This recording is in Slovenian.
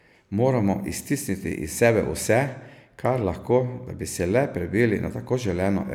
moramo iztisniti iz sebe vse, kar lahko, da bi se le prebili na tako želeno